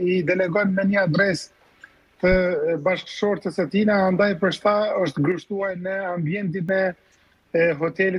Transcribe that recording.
i delegon në një adresë të bashkëshortës së Tina, andaj për shta është ngushtuar në ambientin e hotelit